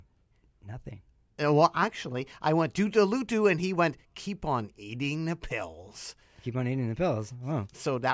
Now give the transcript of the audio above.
Nothing. Uh, well, actually, I went doo doo loo doo, and he went keep on eating the pills. Keep on eating the pills. So that